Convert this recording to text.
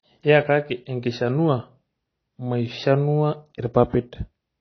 Yakaki enkishanua maishanua irpapit.